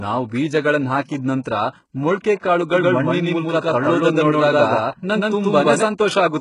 ನಾವ್ ಬೀಜಗಳನ್ ಹಾಕಿದ್ ನಂತ್ರ ಮೊಳ್ಕೆಕಾಳುಗಳ್ ಮಣ್ಣಿನ ಮೂಲ್ಕ ತಳ್ಳೊದನ್ ನೋಡ್ದಾಗ ನಂಗ್ ತುಂಬಾನೇ ಸಂತೋಷ